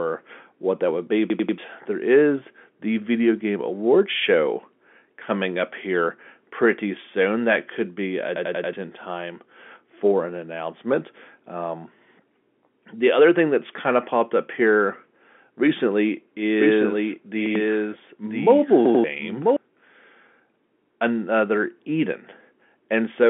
what that would be, but there is the Video Game Awards show coming up here pretty soon. That could be a decent time for an announcement. Um, the other thing that's kind of popped up here recently is the mobile game Another Eden. And so